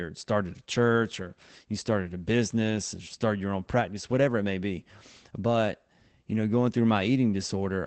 you're started a church or you started a business or started your own practice, whatever it may be. But you know, going through my eating disorder,